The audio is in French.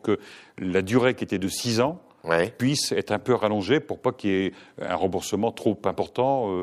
que la durée qui était de six ans puisse être un peu rallongée pour pas qu'il y ait un remboursement trop important euh,